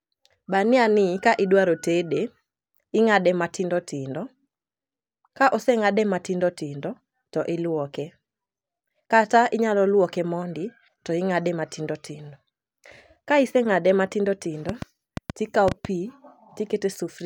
. Bania ni ka idwaro tede ing'ade matindo tindo. Ka oseng'ade matindo tindo to iluoke kata inyalo luoke mondi to ing'ade matindotindo .Ka iseng'ade matindo tindo tikawo pii to ikete sufria